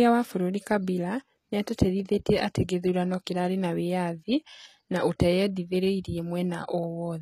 wa bũrũri Kabila nĩatĩtĩrithĩtie atĩ gĩthurano kĩrarĩ na wĩyathi na ũteyendithĩrĩrie mwena owothe